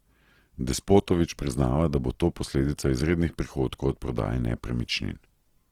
Despotović priznava, da bo to posledica izrednih prihodkov od prodaje nepremičnin.